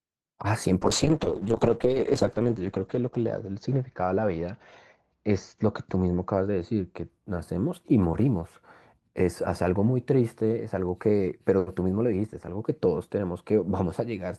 Ah, cien por ciento Yo creo que, exactamente, yo creo que lo que le da el significado a la vida es lo que tú mismo acabas de decir, que nacemos y morimos. Es, es algo muy triste, es algo que, pero tú mismo lo dijiste, es algo que todos tenemos que, vamos a llegar